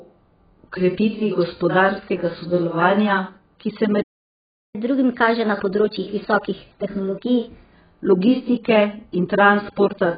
krepitvi gospodarskega sodelovanja, ki se med drugim kaže na področjih visokih tehnologij, logistike in transporta